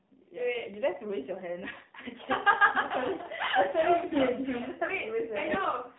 ya you don't have to raise your hand I can there's only there's only me and you you don't have to raise your hand